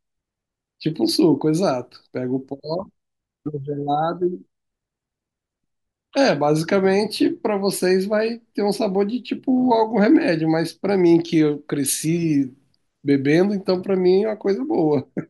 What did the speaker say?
Tipo um suco, exato. Pega o pó, congelado É, basicamente, para vocês vai ter um sabor de tipo algum remédio, mas para mim que eu cresci bebendo, então para mim é uma coisa boa.